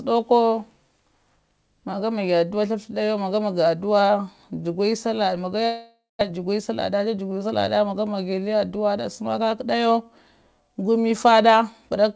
tahasudoko magamagi addua thafthiyo magay jugugi sallah da jajugi sallah da magamagi li addu'a, aɗan sama kakaɗiyowo gumi fadda fadab